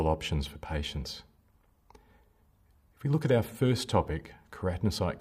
options for patients. If we look at our first topic, keratinocyte